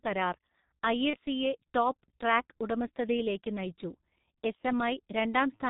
കരാർ ഐഎസ്സിയെ top track ഉടമസ്ഥതയിലേക്ക് നയിച്ചു, എസ്എംഐ രണ്ടാം